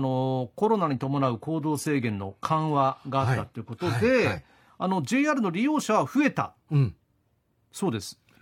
のコロナに伴う行動制限の緩和があったということで、はいはいはい、あの JR の利用者は増えた、うん、そうです